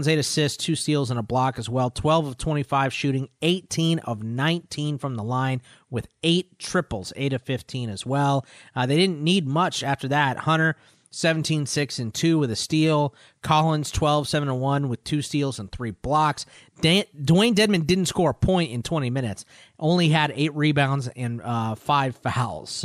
eight assists, two steals, and a block as well. 12 of 25 shooting, 18 of 19 from the line with eight triples, eight of 15 as well. Uh, they didn't need much after that. Hunter 17 6 and 2 with a steal. Collins 12 7 and 1 with two steals and three blocks. Dan- Dewayne Dedmon didn't score a point in 20 minutes, only had eight rebounds and uh, five fouls.